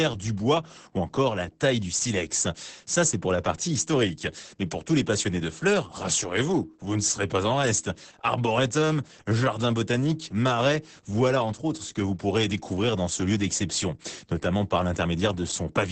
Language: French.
du bois ou encore la taille du silex. Ça, c'est pour la partie historique. Mais pour tous les passionnés de fleurs, rassurez-vous, vous ne serez pas en reste. Arboretum, jardin botanique, marais, voilà entre autres ce que vous pourrez découvrir dans ce lieu d'exception, notamment par l'intermédiaire de son pavillon